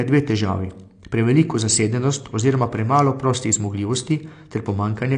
dve težavi, preveliko zasedenost oziroma premalo prostih zmogljivosti ter pomanjkanje